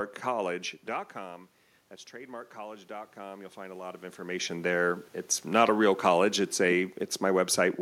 trademarkcollege.com. That's trademarkcollege.com. You'll find a lot of information there. It's not a real college, it's a it's my website